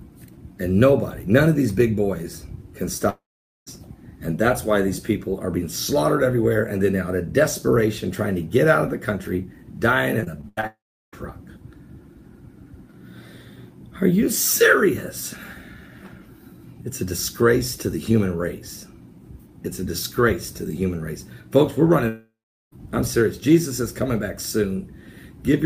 And nobody, none of these big boys can stop And that's why these people are being slaughtered everywhere and then out of desperation trying to get out of the country, dying in the back truck. Are you serious? It's a disgrace to the human race. It's a disgrace to the human race. Folks, we're running I'm serious. Jesus is coming back soon. Give